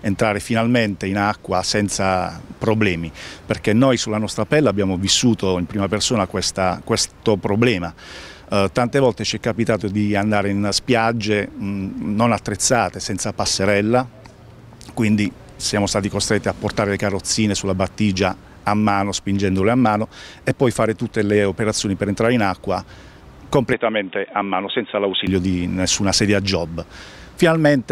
entrare finalmente in acqua senza problemi, perché noi sulla nostra pelle abbiamo vissuto in prima persona questa, questo problema. Eh, tante volte ci è capitato di andare in spiagge mh, mm, non attrezzate, senza passerella, quindi siamo stati costretti a portare le carrozzine sulla battigia a mano, spingendole a mano e poi fare tutte le operazioni per entrare in acqua completamente a mano, senza l'ausilio di nessuna sedia job. Finalmente